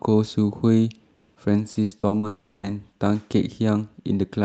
Khoo Sui Hoe Francis Thomas and Tan Kek Hiang in The class